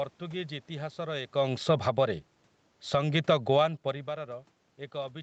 Portuguese ଇତିହାସର ଏକ ଅଂଶ ଭାବରେ, ସଂଗୀତ ଗୋଆନ୍ ପରିବାରର ଏକ